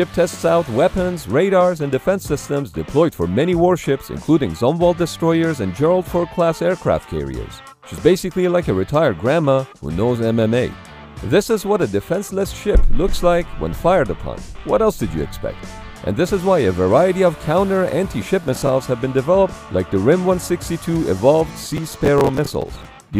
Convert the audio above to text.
tests out weapons, radars, and defense systems deployed for many warships including Zumwalt destroyers and Gerald Ford-class aircraft carriers. She's basically like a retired grandma who knows MMA. This is what a defenseless ship looks like when fired upon. What else did you expect? And this is why a variety of counter anti-ship missiles have been developed, like the RIM-162 Evolved Sea Sparrow missiles.